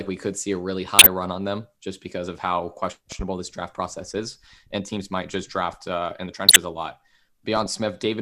we could see a really high run on them just because of how questionable this draft process is. And teams might just draft uh, in the trenches a lot. Beyond Smith, David